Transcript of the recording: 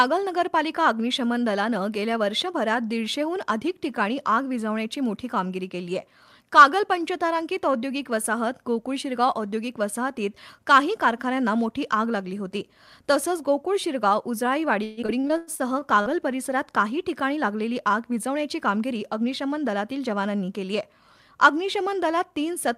कागल नगरपालिका अग्निशमन दलानं गेल्या वर्षभरात दीडशेहून अधिक ठिकाणी आग विझवण्याची मोठी कामगिरी केली आहे कागल पंचतारांकित औद्योगिक वसाहत गोकुळ शिरगाव औद्योगिक वसाहतीत काही कारखान्यांना मोठी आग लागली होती तसंच गोकुळ शिरगाव उजराईवाडी गडिंगलसह कागल परिसरात काही ठिकाणी लागलेली आग विझवण्याची कामगिरी अग्निशमन दलातील जवानांनी केली आहे अग्निशमन दलात तीन